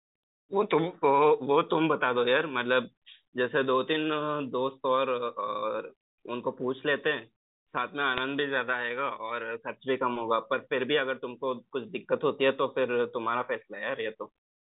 वो तुम वो, वो तुम बता दो यार मतलब जैसे दो तीन अ, दोस्त और, और उनको पूछ लेते हैं साथ में आनंद भी ज्यादा आएगा और खर्च भी कम होगा पर फिर भी अगर तुमको कुछ दिक्कत होती है तो फिर तुम्हारा फैसला है यार ये तो